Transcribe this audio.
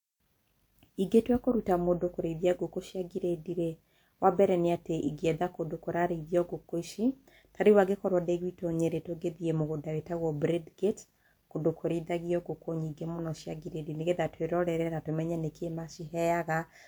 Ingĩtua kũrũta mũndũ kũrĩithia ngũkũ cia ngirĩndi rĩ, wambere nĩ atĩ ingĩetha kũndũ kũrarĩithio ngũkũ ici, ta rĩu angĩkorwo ndĩ gwitũ Nyĩrĩ tũ ngĩthiĩ kũndũ mũgũnda wĩtagwo Bradegate kũndũ kũrĩthagio ngũkũ nyingĩ mũno cia ngirĩndi nĩgetha twĩrorere na tũmenye nĩ kĩĩ maciheyaga